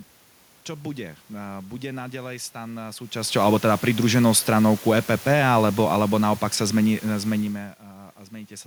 čo bude? Bude nadělej stan súčasťou, alebo teda pridruženou stranou ku EPP, alebo, alebo naopak sa zmení, zmeníme a zmeníte sa